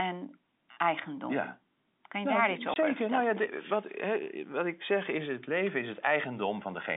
en eigendom. Ja. Kan je daar nou, iets over Zeker. Nou ja, wat, wat ik zeg is het leven is het eigendom van degene